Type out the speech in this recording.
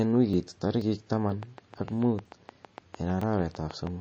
en wigit tarigit taman ak muut en arawet ab somok